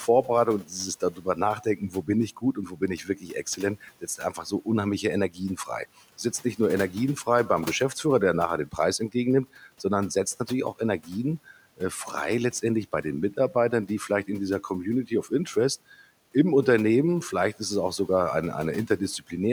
Vorbereitung, dieses darüber nachdenken, wo bin ich gut und wo bin ich wirklich exzellent, setzt einfach so unheimliche Energien frei. Sitzt nicht nur Energien frei beim Geschäftsführer, der nachher den Preis entgegennimmt, sondern setzt lässt natürlich auch Energien äh, frei letztendlich bei den Mitarbeitern, die vielleicht in dieser Community of Interest im Unternehmen, vielleicht ist es auch sogar eine, eine, interdisziplinäre